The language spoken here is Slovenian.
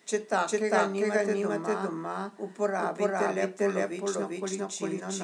Če takega nimate doma, uporabite le polovično količino